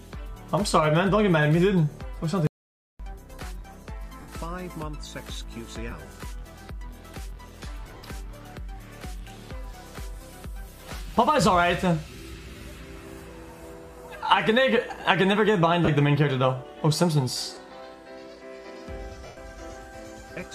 I'm sorry, man. Don't get mad at me, dude. What's up, Five months XQCL. Popeye's alright. I can never, I can never get behind like the main character though. Oh, Simpsons.